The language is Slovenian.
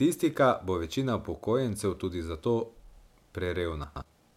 statistika, bo večina upokojencev tudi za to prerevna.